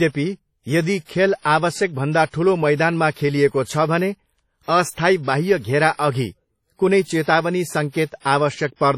यद्यपि, यदि खेल आवश्यकभन्दा ठुलो मैदानमा खेलिएको छ भने, अस्थायी बाह्य घेराअघि कुनै चेतावनी सङ्केत आवश्यक